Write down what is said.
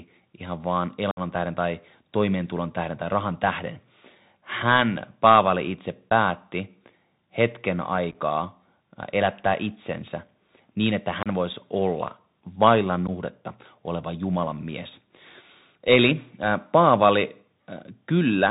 ihan vaan elämän tähden tai toimeentulon tähden tai rahan tähden. Hän, Paavali itse päätti hetken aikaa äh, elättää itsensä niin, että hän voisi olla vailla nuhdetta oleva Jumalan mies. Eli äh, Paavali äh, kyllä